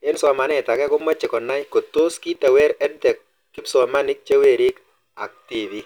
Eng' somanet ake komache konai Kotos kitewer EdTech kipsomanik che werik ak tipik